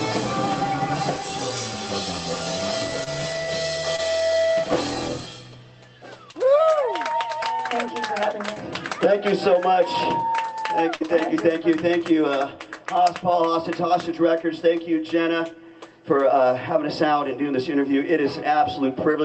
Thank you so much. Thank you, thank you, thank you, thank you. Uh, Hoss Paul, Hostage Hostage Records. Thank you, Jenna for uh, having us out and doing this interview. It is an absolute privilege.